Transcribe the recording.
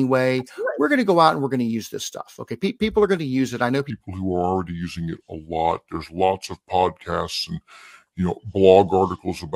anyway. We're going to go out and we're going to use this stuff. Okay, Pe- people are going to use it. I know people who are already using it a lot. There's lots of podcasts and you know blog articles about